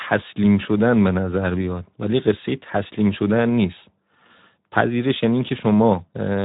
تسلیم شدن به نظر بیاد ولی قصه تسلیم شدن نیست پذیرش یعنی اینکه شما